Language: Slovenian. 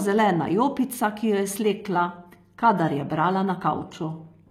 zelena jopica, ki jo je slekla, kadar je brala na kavču.